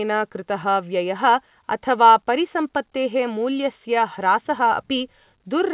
कृतः व्ययः अथवा परिसम्पत्तेः मूल्यस्य ह्रासः अपि